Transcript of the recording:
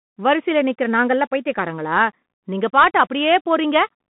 வரிசைல நிக்கிற நாங்கெல்லாம் பைத்தியக்காரங்களா? நீங்க பாட்டு அப்படியே போறீங்க?